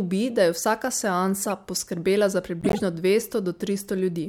bi, da je vsaka seansa poskrbela za približno dvesto do tristo ljudi.